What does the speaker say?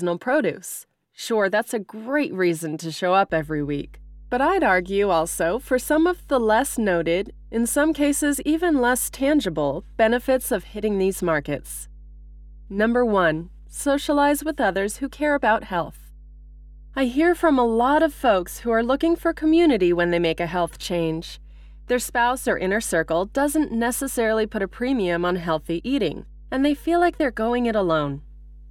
produce. Sure, that's a great reason to show up every week. But I'd argue also for some of the less noted, in some cases even less tangible, benefits of hitting these markets. Number one, socialize with others who care about health. I hear from a lot of folks who are looking for community when they make a health change. Their spouse or inner circle doesn't necessarily put a premium on healthy eating, and they feel like they're going it alone.